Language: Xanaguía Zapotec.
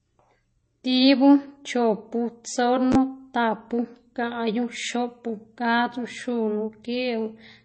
Tibu chopu tsonu tapu gaꞌyu xopu gadzu xunu geꞌwu